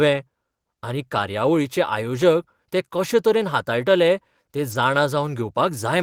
हांवें आनी कार्यवळीचे आयोजक तें कशे तरेन हाताळटले तें जाणा जावन घेवपाक जाय